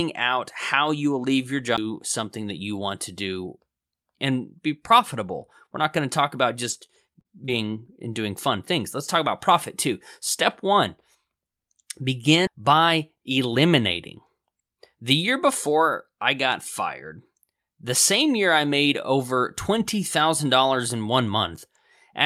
out how you will leave your job do something that you want to do and be profitable. We're not going to talk about just being and doing fun things. Let's talk about profit too. Step one begin by eliminating. The year before I got fired, the same year I made over $20,000 in one month,